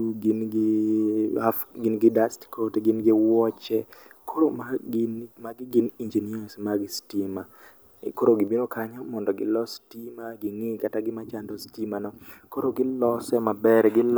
gin gi dust coat, gin gi wuoche. Koro ma gini magi gin engineers mag stima, koro gibiro kanyo mondo gilos stima ging'i kata gima chando stima no. Koro gilose maber gilose